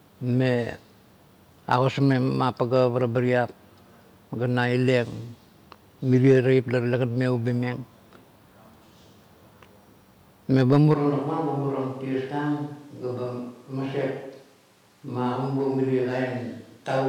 mime agosarmeng mapaga parabiriap ga naileng, mirie taip lakuan ba murang ties tang ga ba maset magima buong mirie kain tarup